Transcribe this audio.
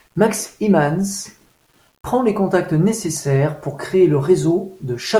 Max Hymans prend les contacts nécessaires pour créer le réseau de